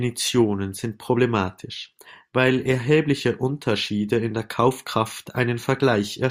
Definitionen sind problematisch, weil erhebliche Unterschiede in der Kaufkraft einen Vergleich